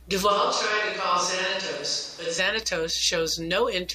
Duval tried to call Xanatos, but Xanatos shows no interest